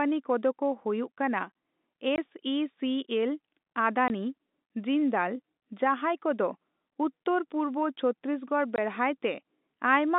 ᱠᱚᱫᱚ ᱠᱚ ᱦᱩᱭᱩᱜ ᱠᱟᱱᱟ S E C L, Adani, Jindal ᱡᱟᱦᱟᱭ ᱠᱚᱫᱚ ᱩᱛᱛᱚᱨ ᱯᱩᱨᱵᱚ ᱪᱷᱚᱛᱛᱤᱥᱜᱚᱲ ᱵᱮᱲᱦᱟᱭᱛᱮ ᱟᱭᱢᱟ